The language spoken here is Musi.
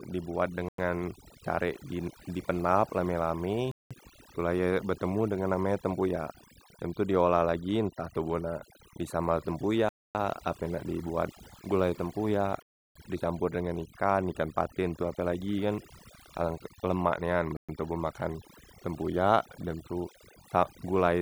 diboat dengan carek di dipenap lame lame, tu la ye betemu dengan yang name tempoyak, dem tu diolah lagi entah toboh nak samal tempuyak ape nak diboat gulai tempuyak dicampor dengan ikan, ikan patin tu apelagi e kan, alangka lemak nian toboh tu men makan tempoyak dem tu sak gulai